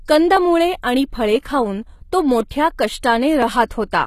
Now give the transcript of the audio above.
कंदमुळे आणि फळे खाऊन तो मोठ्या कष्टाने रहात होता.